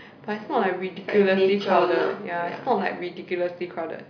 but it's not like ridiculously crowded ya it's not like ridiculously crowded